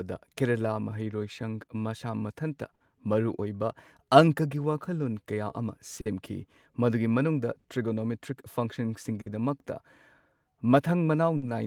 ꯀꯦꯔꯂꯥ ꯃꯍꯩ ꯂꯣꯏꯁꯪ ꯃꯁꯥ ꯃꯊꯟꯇ ꯃꯔꯨꯑꯣꯏꯕ ꯑꯪꯀꯒꯤ ꯋꯥꯈꯜꯂꯣꯟ ꯀꯌꯥ ꯑꯃ ꯁꯦꯝꯈꯤ꯫ ꯃꯗꯨꯒꯤ ꯃꯅꯨꯡꯗ ꯇ꯭ꯔꯤꯒꯣꯅꯣꯃꯦꯇ꯭ꯔꯤꯛ ꯐꯪꯁꯟꯁꯤꯡꯒꯤꯗꯃꯛꯇ ꯃꯊꯪ ꯃꯅꯥꯎ ꯅꯥꯏꯅ